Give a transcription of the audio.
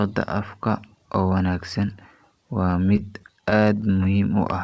afka oo wanaagsan waa mid aad muhiim u ah.